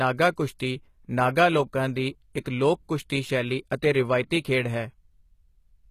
ਨਾਗਾ ਕੁਸ਼ਤੀ ਨਾਗਾ ਲੋਕਾਂ ਦੀ ਇੱਕ ਲੋਕ ਕੁਸ਼ਤੀ ਸ਼ੈਲੀ ਅਤੇ ਰਵਾਇਤੀ ਖੇਡ ਹੈ।